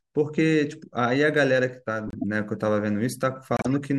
Porque, tipo, aí a galera que tá, né, que eu tava vendo isso, tá falando que